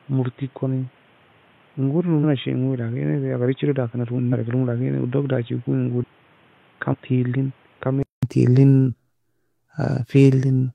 murty ekon engo elin ne nashin go لكن agar echi edo dakan erbair mo darika erbiare mo لكن odo dachi ko engo cam tiy elin cami elin tiy elin فيل elin